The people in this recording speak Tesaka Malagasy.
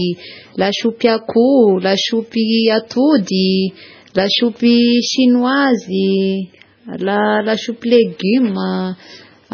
lasopy akoho, lasopy atody, lasopy sinoizy la- lasopy legioma,